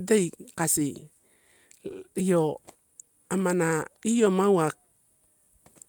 Birthday kasi io amana io maua,